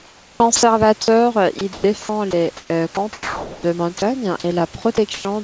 Conservateur, il défend les cantons de montagne et la protection